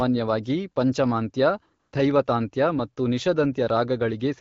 ಸಾಮಾನ್ಯವಾಗಿ ಪಂಚಮಾಂತ್ಯ, ಧೈವತಾಂತ್ಯ ಮತ್ತು ನಿಷದಂತ್ಯ ರಾಗಗಳಿಗೆ